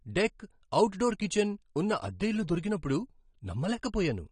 Deck, outdoor kitchen ఉన్న అద్దె ఇల్లు దొరికినప్పుడు నమ్మలేకపోయాను.